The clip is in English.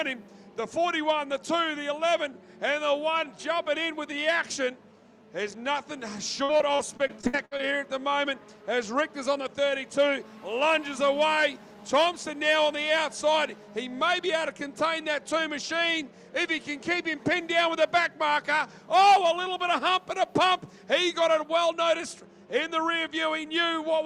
him. The 41, the 2, the 11, and the 1 jumping in with the action. There's nothing short of spectacular here at the moment as Richter's on the 32, lunges away, Thompson now on the outside. He may be able to contain that two machine if he can keep him pinned down with a back marker. Oh, a little bit of hump and a pump. He got it well noticed in the rear view. He knew what